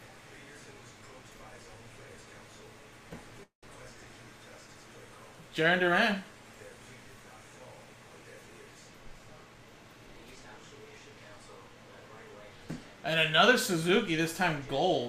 Jarren Duran. And another Suzuki, this time gold.